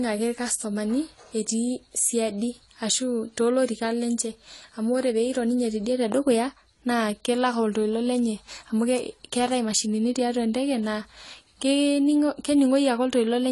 ake irkastomani etii siadi ashu tolorikan lenche. Amu ore peiro ninye tidie tedukuya, naa kelak oltoilo lenye amu keetae imashinini tiatua enteke naa, kening'oyu ake oltoilo